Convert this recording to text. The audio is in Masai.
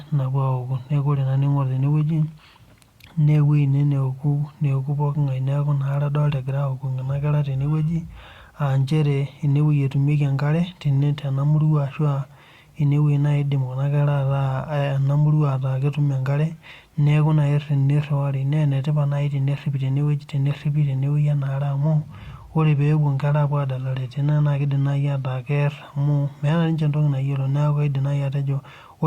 napuo aoku neaku ore na tenewueji newoi ene naoku pooki ngae neaku engare egirai aoku tenewueji aa nchere enewueji eokunyeki enkare tenamurua ashu enewueji nai idim ena murua ataa etumieki enkare neaku ninye iriwari na enetipat teneripi enaare amu ore pepuo nkera adalare tenewueji na kidim nai ataa kear amu meeta entoki nayiolo neaku